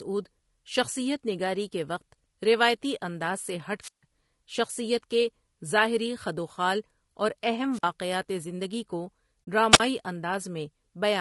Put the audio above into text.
مسعود شخصیت نگاری کے وقت روایتی انداز سے ہٹ شخصیت کے ظاہری خدوخال اور اہم واقعات زندگی کو ڈرامائی انداز میں بیان